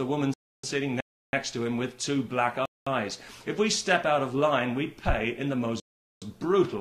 the woman sitting next to him with two black eyes. If we step out of line, we pay in the most brutal